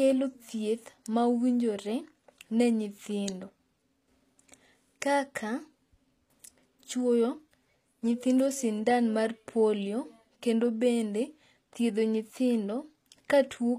kelo thieth mowinjore ne nyithindo kaka chwoyo nyithindo sindan mar polio kendo bende thiedho nyithindo ka tuo